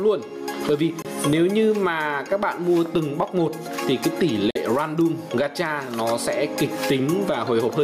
luôn bởi vì nếu như mà các bạn mua từng bóc một thì cái tỷ lệ random gacha nó sẽ kịch tính và hồi hộp